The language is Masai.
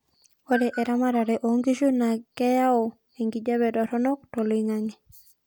ore erematare oonkishu naa keyau enkijape toronok toloingangi